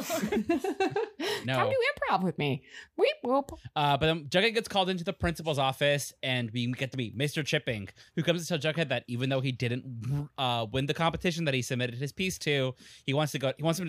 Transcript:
Come do improv with me. Weep whoop. Uh, but then um, Jughead gets called into the principal's office, and we get to meet Mr. Chipping, who comes to tell Jughead that even though he didn't uh, win the competition that he submitted his piece to, he wants to go. He wants him